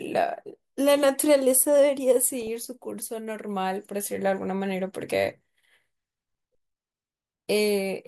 la, la naturaleza debería seguir su curso normal, por decirlo de alguna manera, porque eh,